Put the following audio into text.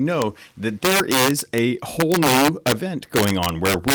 know that there is a whole new event going on where we